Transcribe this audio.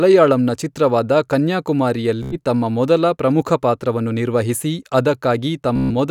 ಮಲಯಾಳಂ ಚಿತ್ರವಾದ ಕನ್ಯಾಕುಮಾರಿಯಲ್ಲಿ ತಮ್ಮ ಮೊದಲ ಪ್ರಮುಖ ಪಾತ್ರವನ್ನು ನಿರ್ವಹಿಸಿ, ಅದಕ್ಕಾಗಿ ತಮ್ಮ